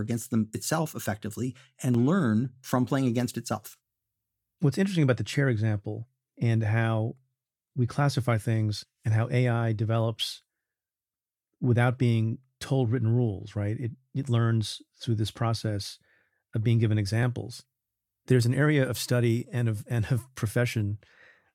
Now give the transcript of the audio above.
against them itself effectively, and learn from playing against itself. What's interesting about the chair example and how we classify things and how AI develops without being told written rules, right? It, it learns through this process of being given examples. There's an area of study and of, and of profession